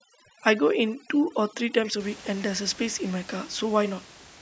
I go in two or three times a week and there's space in my car so why not